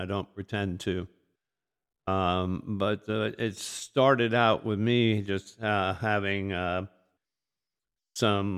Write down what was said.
I don't pretend to. Um, but uh, it started out with me just uh, having uh, some